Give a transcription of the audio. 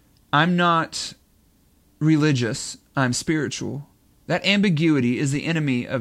I'm not religious, I'm spiritual. That ambiguity is the enemy of